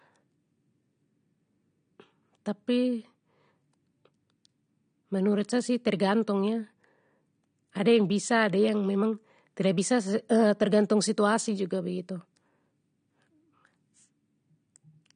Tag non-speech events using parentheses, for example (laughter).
Tapi. Menurut sa sih tergantung ya ada yang bisa ada yang memang (hesitation) tida bisa (hesitation) tergantung situasi juga begitu.